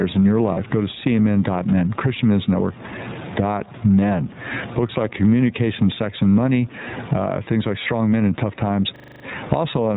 in your life, go to cmn.men, Christian men. Books like Communication, Sex, and Money, uh, things like Strong Men in Tough Times. Also on